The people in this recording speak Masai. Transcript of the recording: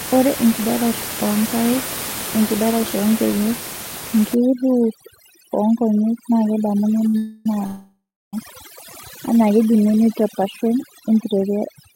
Ore enkidapash oonkaik enkidapash oonkejek enkiuriwur oonkonyek naa kedamuni anaa kejung'uni tepashon enkitoria eautosomal.